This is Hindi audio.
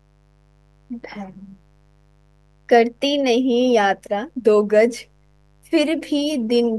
है करती नहीं यात्रा दो गज फिर भी दिन